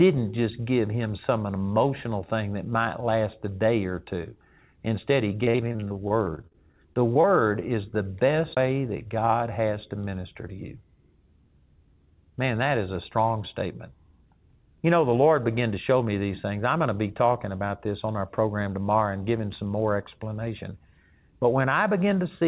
didn't just give him some an emotional thing that might last a day or two. Instead, he gave him the Word. The Word is the best way that God has to minister to you. Man, that is a strong statement. You know, the Lord began to show me these things. I'm going to be talking about this on our program tomorrow and giving some more explanation. But when I begin to see